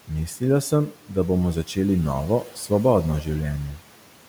Mislila sem, da bomo začeli novo, svobodno življenje.